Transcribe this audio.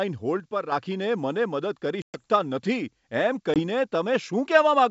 line hold પર રાખીને મને મદદ કરી શકતા નથી એમ કહીને તમે શું કહેવા માંગો